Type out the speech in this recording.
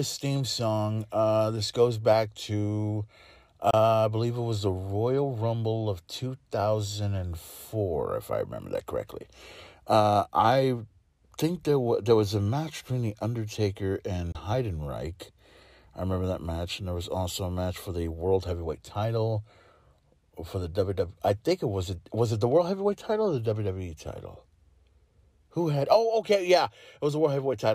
theme song, uh, this goes back to uh, I believe it was the Royal Rumble of 2004, if I remember that correctly. Uh, I think there was there was a match between the Undertaker and Heidenreich. I remember that match, and there was also a match for the World Heavyweight Title for the WWE. I think it was it was it the World Heavyweight Title or the WWE Title. Who had? Oh, okay, yeah, it was the World Heavyweight Title.